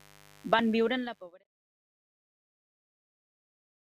Van viure en la pobresa: arribaren a demanar roba en desús als